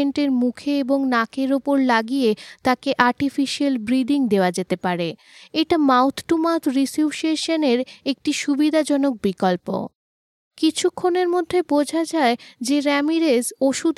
পেশেন্টের মুখে এবং নাকের ওপর লাগিয়ে তাকে আর্টিফিশিয়াল ব্রিদিং দেওয়া যেতে পারে এটা মাউথ টু মাউথ রিসিউসিয়েশনের একটি সুবিধাজনক বিকল্প কিছুক্ষণের মধ্যে বোঝা যায় যে র্যামিরেজ ওষুধে